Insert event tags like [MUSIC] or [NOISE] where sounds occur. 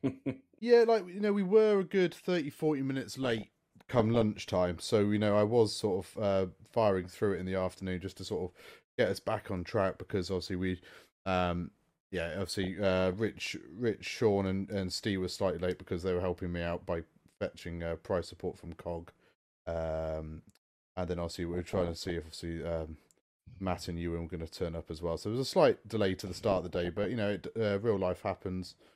[LAUGHS] yeah, like you know, we were a good 30, 40 minutes late come lunchtime. So you know, I was sort of uh, firing through it in the afternoon just to sort of get us back on track because obviously we, um, yeah, obviously uh, Rich, Rich, Sean, and and Steve were slightly late because they were helping me out by fetching uh, price support from Cog, um, and then obviously we were trying to see if obviously. Um, Matt and you were going to turn up as well, so it was a slight delay to the start of the day, but you know, it, uh, real life happens.